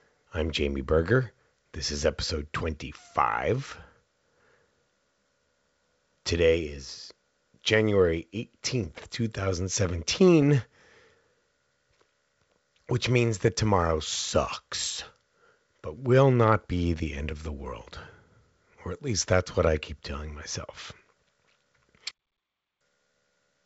I'm Jamie Berger. This is episode 25. Today is January 18th, 2017, which means that tomorrow sucks, but will not be the end of the world. Or at least that's what I keep telling myself.